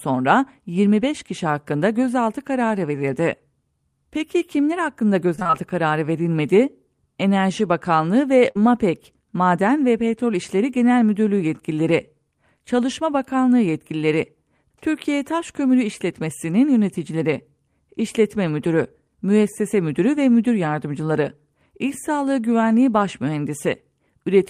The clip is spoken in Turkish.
sonra 25 kişi hakkında gözaltı kararı verildi. Peki kimler hakkında gözaltı kararı verilmedi? Enerji Bakanlığı ve MAPEK, Maden ve Petrol İşleri Genel Müdürlüğü yetkilileri, Çalışma Bakanlığı yetkilileri, Türkiye Taş Kömürü İşletmesi'nin yöneticileri, işletme müdürü, müessese müdürü ve müdür yardımcıları, İş Sağlığı Güvenliği Baş Mühendisi, Üretim